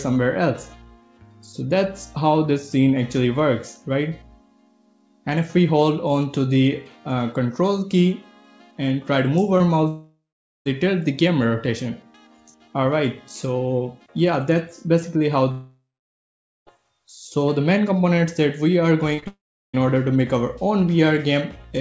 somewhere else so that's how this scene actually works right and if we hold on to the uh, control key and try to move our mouse actually tilt the camera rotation alright so yeah that's basically how so the main components that we are going to order to make our own VR game